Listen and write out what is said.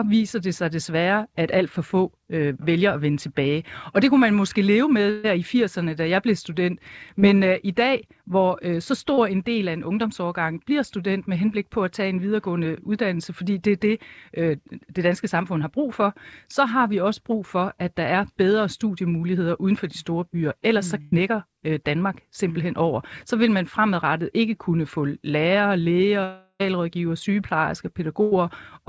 viser det sig desværre, at alt for få øh, vælger at vende tilbage. Og det kunne man måske leve med der i 80'erne, da jeg blev student. Men øh, i dag, hvor øh, så stor en del af en ungdomsårgang bliver student med henblik på at tage en videregående uddannelse, fordi det er det, øh, det danske samfund har brug for, så har vi også brug for, at der er bedre studiemuligheder uden for de store byer. Ellers mm. så knækker øh, Danmark simpelthen over. Så vil man fremadrettet ikke kunne få lærere, læger, socialrådgiver, sygeplejersker, pædagoger